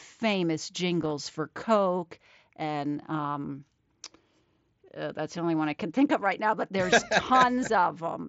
famous jingles for Coke and. Um, uh, that's the only one I can think of right now, but there's tons of them.